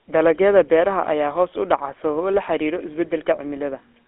Dalagyada beeraha ayaa hoos u dhacay sababo la xiriira isbeddelka cimilada.